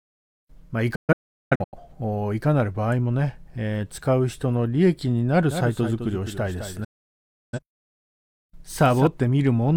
まあ、いかなる時もいかなる場合もね、えー、使う人の利益になるサイト作りをしたいですサボってみるもん